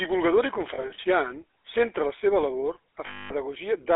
Divulgadora i conferenciant, centra la seva labor pedagogia